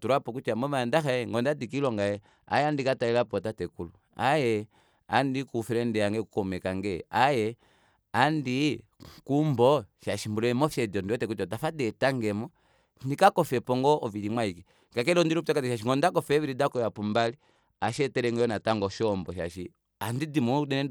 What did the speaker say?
ndatulapo kutya momandaxa ee ngee ondadi koilonga ee aye ohandi katalelapo tatekulu aaye ohandii kuferende yange kukaume kange aaye ohandii keumbo shaashi eemofi eedi odiwete kutya odafa daetangemo ndikakofepo ngoo ovili imwe aike kakele ondina oupyakadi shaashi ngee ondakofa eevili dakoya pumbali ohasheetelenge yoo natango oshoombo shaashi ohandidimo unene